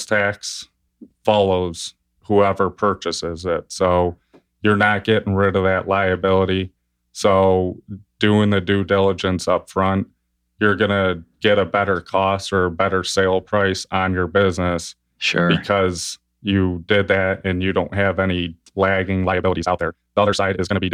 tax follows whoever purchases it. So you're not getting rid of that liability. So doing the due diligence up front, you're gonna get a better cost or a better sale price on your business. Sure. Because you did that and you don't have any lagging liabilities out there the other side is going to be doing